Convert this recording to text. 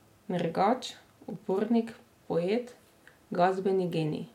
Nergač, upornik, poet, glasbeni genij?